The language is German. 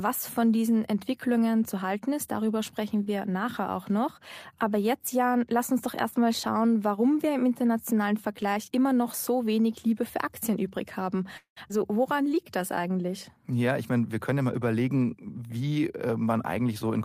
was von diesen Entwicklungen zu halten ist, darüber sprechen wir nachher auch noch. Aber jetzt, Jan, lass uns doch erstmal schauen, warum wir im internationalen Vergleich immer noch so wenig Liebe für Aktien übrig haben. Also woran liegt das eigentlich? Ja, ich meine, wir können ja mal überlegen, wie äh, man eigentlich so in